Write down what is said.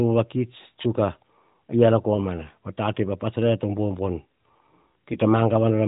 epepo vakits, tsuk eara komana. Pova pat naranara to bobon, kita magava nora